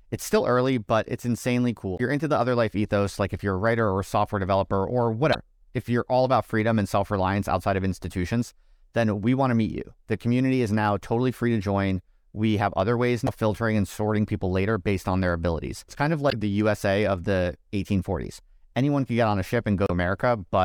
It's still early, but it's insanely cool. you're into the other life ethos, like if you're a writer or a software developer or whatever, if you're all about freedom and self reliance outside of institutions, then we want to meet you. The community is now totally free to join. We have other ways of filtering and sorting people later based on their abilities. It's kind of like the USA of the 1840s anyone could get on a ship and go America,